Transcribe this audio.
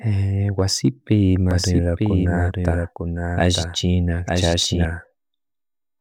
wasipi ima rurakunta allichina chashna